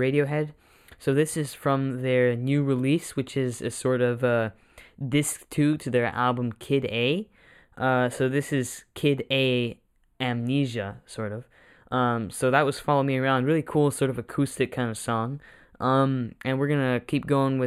Radiohead. So this is from their new release, which is a sort of a disc two to their album Kid A. Uh, so this is Kid A Amnesia, sort of. Um, so that was Follow Me Around. Really cool, sort of acoustic kind of song. Um, and we're going to keep going